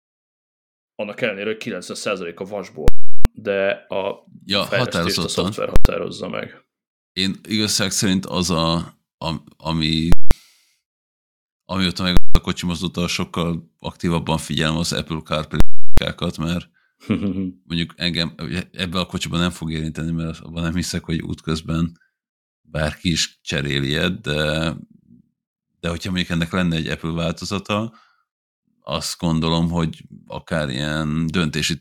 Annak ellenére, hogy 90% a vasból de a ja, fejlesztést a szoftver határozza meg én igazság szerint az a, a ami amióta megvan a kocsim, azóta sokkal aktívabban figyelem az Apple CarPlay pegykákat, mert mondjuk engem ebben a kocsiban nem fog érinteni, mert abban nem hiszek, hogy útközben bárki is cseréli de, de hogyha még ennek lenne egy Apple változata, azt gondolom, hogy akár ilyen döntési